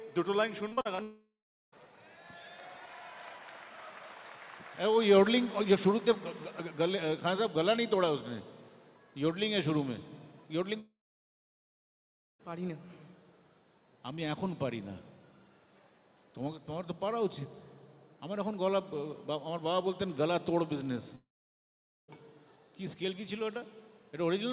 দুটো লাইন শুনবো না वो योडलिंग जो शुरू थे गले खान साहब गला नहीं तोड़ा उसने योडलिंग है शुरू में योडलिंग আমি এখন পারি না তোমাকে তোমার তো পারা উচিত আমার এখন গলা আমার বাবা বলতেন গলা তোড়ো বিজনেস কি স্কেল কি ছিল এটা এটা অরিজিনাল